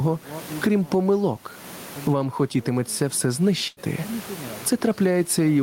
крім помилок, вам хотітиметься все знищити. Це трапляється і